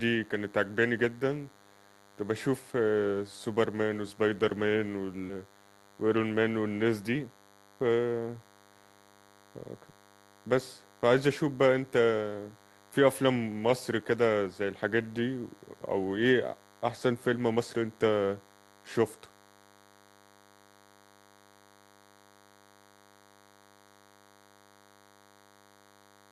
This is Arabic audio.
دي كانت عجباني جدا كنت بشوف آه، سوبرمان وسبايدر مان وايرون مان والناس دي ف... بس فعايز اشوف بقى انت في افلام مصر كده زي الحاجات دي او ايه احسن فيلم مصري انت شفته